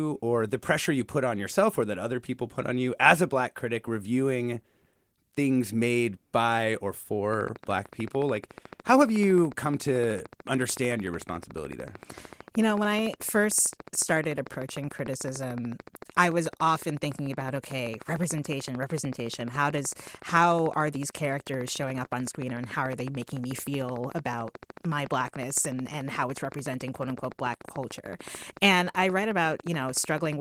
or the pressure you put on yourself or that other people put on you as a black critic reviewing things made by or for black people. Like, how have you come to understand your responsibility there? You know, when I first started approaching criticism I was often thinking about okay, representation, representation. How does how are these characters showing up on screen and how are they making me feel about my blackness and and how it's representing quote unquote black culture and i read about you know struggling